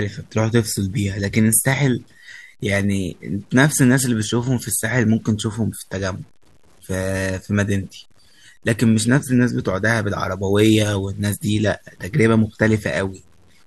بتروح تفصل بيها لكن الساحل يعني نفس الناس اللي بتشوفهم في الساحل ممكن تشوفهم في التجمع في في مدينتي لكن مش نفس الناس بتوع دهب العربوية والناس دي لا تجربة مختلفة قوي